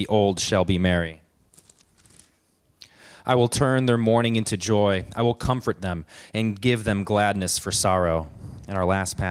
the old shall be merry. I will turn their mourning into joy. I will comfort them and give them gladness for sorrow. And our last